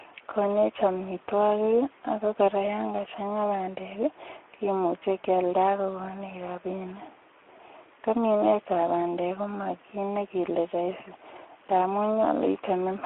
konech amitwogik ak kominet ab bandek ko makit ne ma rahisi amu yachei